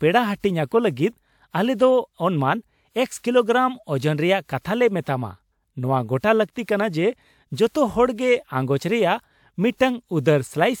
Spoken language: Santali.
ᱯᱮᱲᱟ ᱦᱟᱹᱴᱤᱧ ᱟᱠᱚ ᱞᱟᱹᱜᱤᱫ, ᱟᱞᱮ ᱫᱚ ᱚᱱᱢᱟᱱ X ᱠᱤᱞᱳᱜᱨᱟᱢ ᱳᱡᱚᱱ ᱨᱮᱭᱟᱜ ᱠᱟᱛᱷᱟ ᱞᱮ ᱢᱮᱛᱟᱢᱟ ᱾ ᱱᱚᱶᱟ ᱜᱚᱴᱟ ᱞᱟᱹᱠᱛᱤ ᱠᱟᱱᱟ ᱡᱮ ᱡᱚᱛᱚ ᱦᱚᱲ ᱜᱮ ᱟᱝᱜᱚᱪ ᱨᱮᱭᱟᱜ ᱢᱤᱫᱴᱟᱝ ᱩᱫᱟᱹᱨ ᱥᱞᱟᱭᱤᱥᱮ